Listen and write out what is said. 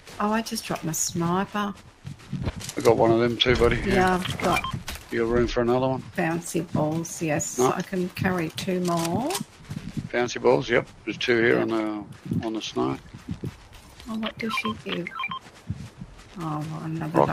Oh, I just dropped my sniper. I got one of them too, buddy. Yeah, yeah. I've got. You got room for another one? Bouncy balls, yes. No. I can carry two more. Bouncy balls, yep. There's two here yep. on the on the snow. Oh, what does she give? Oh, well, another